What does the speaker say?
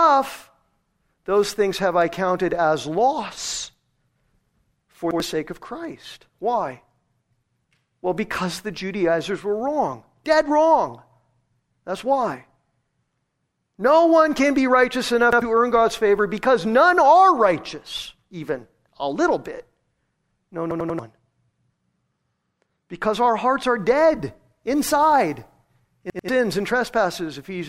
stuff, those things have I counted as loss for the sake of Christ. Why? Well, because the Judaizers were wrong, dead wrong. That's why. No one can be righteous enough to earn God's favor because none are righteous, even a little bit. No, not one. Because our hearts are dead inside in sins and trespasses, Ephesians